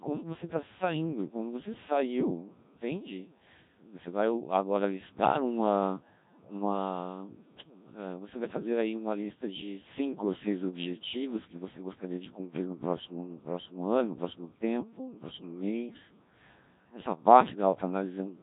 como você está saindo, como você saiu, entende? Você vai agora listar uma uma eh, você vai fazer aí uma lista de cinco ou seis objetivos que você gostaria de cumprir no próximo no próximo ano, no próximo tempo, no próximo mês, essa parte da autoanálise é um